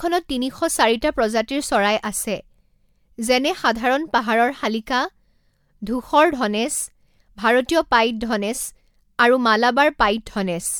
তিনি শ চাৰিটা প্ৰজাতিৰ চৰাই আছে, যেনে সাধাৰণ পাহাৰৰ শালিকা, ধূসৰ ধনেশ, ভাৰতীয় পাইড ধনেশ আৰু মালাবাৰ পাইড ধনেশ।